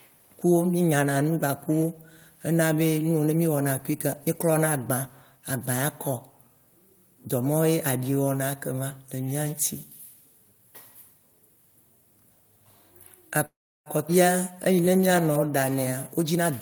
kuwo, mì nyana nu gba kudo. Ena be nuw mì wɔna kui mì klɔna agbã, agbã ya kɔ. Dɔmɔwo ye aɖi wɔna ye kema le mìa ŋti. Akɔtɔɖia, eyi ne mìanɔwo ɖanɛa wo dzina